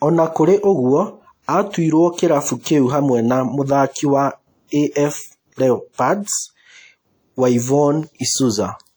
Ona kũrĩ ũguo atuirwo kĩrabu kĩu hamwe na mũthaki wa AF Leopards Whyvonne isuza